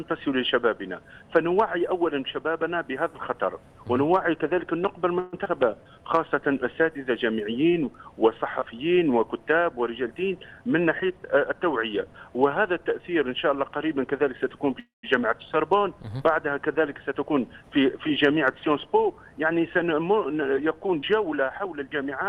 تصلوا لشبابنا فنوعي اولا شبابنا بهذا الخطر ونوعي كذلك النقبة المنتخبه خاصه اساتذه جامعيين وصحفيين وكتاب ورجال دين من ناحيه آه، التوعيه وهذا التاثير ان شاء الله قريبا كذلك ستكون في جامعه السربون بعدها كذلك ستكون في في جامعه سيونس بو يعني يكون جوله حول حول الجامعات